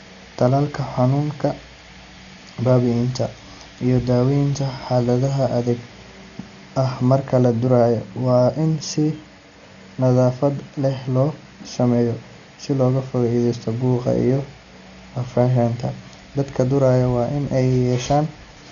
tallaalka, xanuun baabi’inta, iyo daaweynta xaaladaha degdegga ah. Marka la durayo, waa in si nadaafad leh loo sameeyaa si looga fogaado caabuq iyo infekshan. Dadka duraya waa in ay yeeshaan